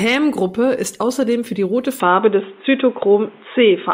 Häm-Gruppe ist außerdem für die rote Farbe des Cytochrom "c"